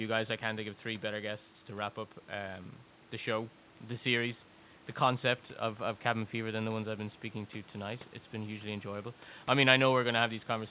you guys. I can't think of three better guests to wrap up um, the show, the series the concept of, of cabin fever than the ones I've been speaking to tonight. It's been hugely enjoyable. I mean, I know we're going to have these